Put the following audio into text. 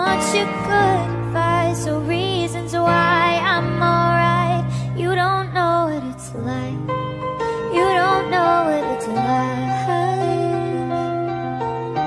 want you good.